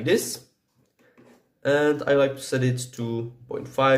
this. And I like to set it to 0.5,